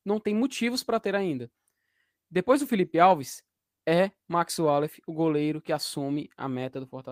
não tem motivos para ter ainda. Depois do Felipe Alves, é Max Wallace o goleiro que assume a meta do